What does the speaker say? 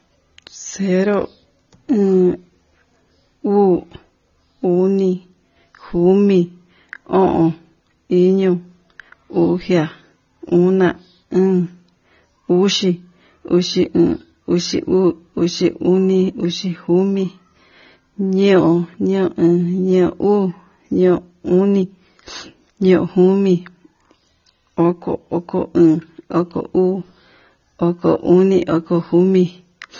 Cero, iin, uu, oni, komi, o'on, iño, uxia, una, íín, uxi, uxi iin, uxi uu, uxi oni, uxi komi, ñeun, ñeun uu, ñeun oni, ñeun komi, oko, oko iin, oko uu, oko oni, oko komi,